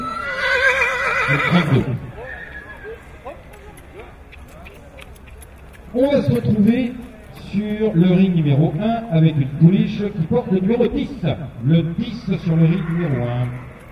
le On va se retrouver sur le ring numéro 1 avec une pouliche qui porte le numéro 10. Le 10 sur le ring numéro